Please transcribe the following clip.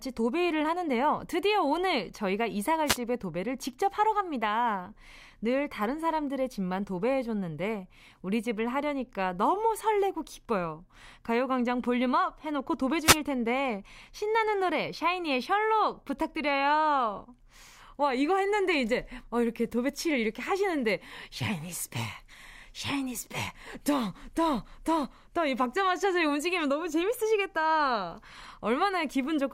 도배 일을 하는데요. 드디어 오늘 저희가 이사갈 집에 도배를 직접 하러 갑니다. 늘 다른 사람들의 집만 도배해줬는데 우리 집을 하려니까 너무 설레고 기뻐요. 가요광장 볼륨업 해놓고 도배 중일 텐데 신나는 노래 샤이니의 셜록 부탁드려요. 와 이거 했는데 이제 어 이렇게 도배치를 이렇게 하시는데 샤이니 스펙 샤이니스 페 더, 더, 더, 더. 이 박자 맞춰서 움직이면 너무 재밌으시겠다. 얼마나 기분 좋고